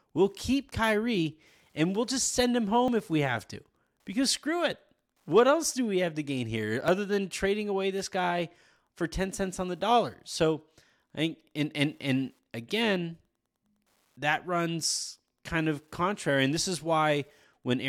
We'll keep Kyrie and we'll just send him home if we have to. Because screw it. What else do we have to gain here other than trading away this guy for 10 cents on the dollar? So I think and and and again, that runs kind of contrary. And this is why when